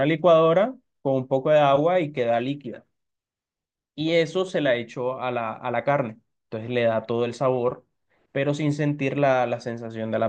licuadora con un poco de agua y queda líquida. Y eso se la echo a la, a la carne. Entonces le da todo el sabor, pero sin sentir la, la sensación de las